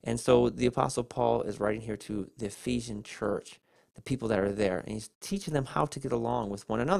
And so the Apostle Paul is writing here to the Ephesian church, the people that are there, and he's teaching them how to get along with one another.